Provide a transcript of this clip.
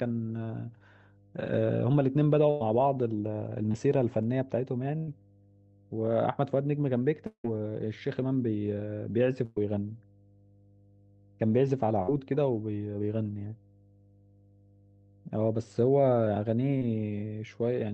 كان آه، آه، هما الاتنين بدأوا مع بعض ال- المسيرة الفنية بتاعتهم يعني واحمد فؤاد نجم كان بيكتب والشيخ امام بي آه، بيعزف ويغني كان بيعزف على عود كده وبيغني يعني اه بس هو اغانيه شوية يعني